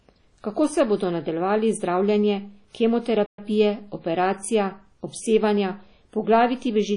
Kako se bodo nadaljevali zdravljenje, kemoterapije, operacija, obsevanja, po glavi ti beži